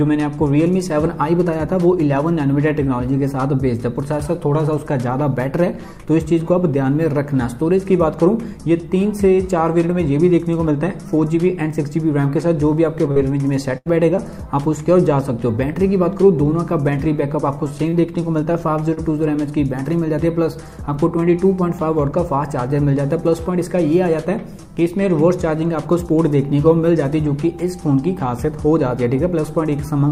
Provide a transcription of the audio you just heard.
जो मैंने आपको रियल मी सेवन आई बताया था वो 11 नैनोमीटर टेक्नोलॉजी के साथ बेस्ड है प्रोसेसर थोड़ा सा उसका ज़्यादा बेटर है तो इस चीज़ को आप ध्यान में रखना स्टोरेज की बात करूँ ये तीन से चार वेरियड में ये भी देखने को मिलता है फोर एंड सिक्स रैम के साथ जो भी आपके बजट रेंज में सेट बैठेगा आप उसके और जा सकते हो बैटरी की बात करूँ दोनों का बैटरी बैकअप आपको सेम देखने को मिलता है फाइव जीरो टू की बैटरी मिल जाती है प्लस आपको ट्वेंटी टू का फास्ट चार्जर मिल जाता है प्लस पॉइंट इसका ये आ जाता है कि इसमें रिवर्स चार्जिंग आपको स्पोर्ट देखने को मिल जाती है जो कि इस फ़ोन की खासियत हो जाती है ठीक है प्लस पॉइंट एक समान